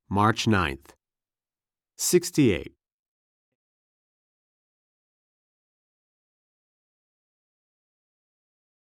March 9th. 68. A. To change a check in time. B. To register for a